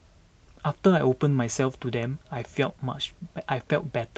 after I opened myself to them I felt much bad I felt better